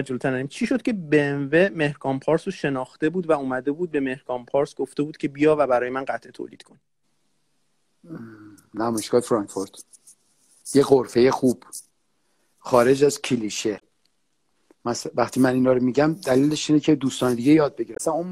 جلوتر چی شد که BMW مهرکان پارس رو شناخته بود و اومده بود به مهرکان پارس گفته بود که بیا و برای من قطع تولید کن نمایشگاه فرانکفورت یه غرفه خوب خارج از کلیشه مثلا وقتی من اینا رو میگم دلیلش اینه که دوستان دیگه یاد بگیرم مثلا اون